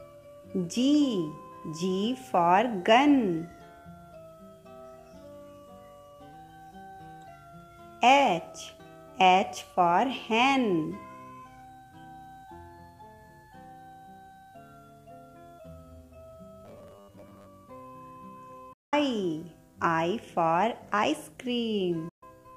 G. G for gun. H. H for hen. I. I for ice cream.